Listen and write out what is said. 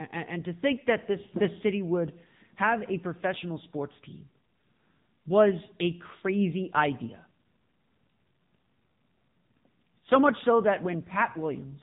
And, and to think that this this city would have a professional sports team was a crazy idea. So much so that when Pat Williams